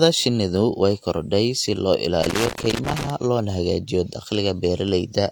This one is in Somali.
shinnidu way korodhay si loo ilaaliyo kaymaha loona hagaajiyo dakhliga beeralayda.